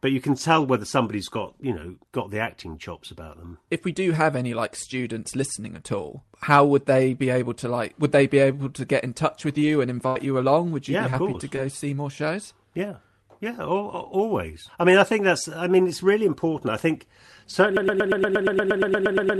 but you can tell whether somebody's got you know got the acting chops about them if we do have any like students listening at all how would they be able to like would they be able to get in touch with you and invite you along would you yeah, be happy course. to go see more shows yeah yeah always i mean i think that's i mean it's really important i think certainly